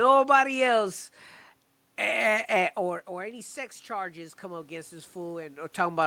nobody else. Eh, eh, eh, or or any sex charges come against this fool and or talking about